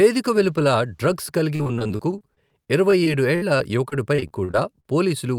వేదిక వెలుపల డ్రగ్స్ కలిగి ఉన్నందుకు ఇరవైఏడు ఏళ్ల యువకుడిపై కూడా పోలీసులు